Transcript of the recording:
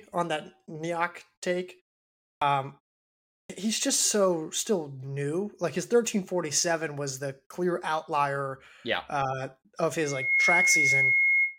on that Nyoak take. Um, he's just so still new. Like his 1347 was the clear outlier. Yeah. Uh, of his like track season.